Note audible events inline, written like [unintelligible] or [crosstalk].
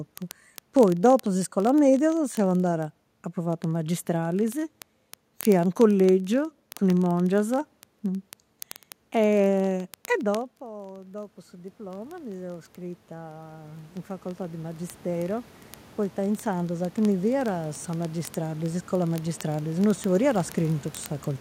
dopu. Poi dopu is iscolas medias seu andada, apu fatu i' magistralis, fia in collegiu, cun i' mongias. E dopo, dopo su diploma mi seu scrita in facoltà di magistero, poita inzandus a chini fiat sa magistrali, s'iscola magistrali, non si podiat [unintelligible] in totus is